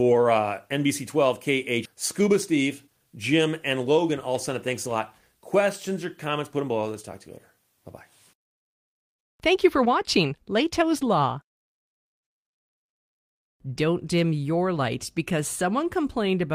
for uh, NBC 12 KHNL. Scuba Steve Jim, and Logan all sent it. Thanks a lot. Questions or comments, put them below. Let's talk to you later. Bye bye. Thank you for watching Leto's Law. Don't dim your light because someone complained